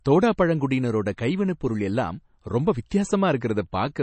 தோடா பழங்குடியினரோட கைவினைப்பொருள் எல்லாம் ரொம்ப வித்தியாசமா இருக்கிறத பாக்கவே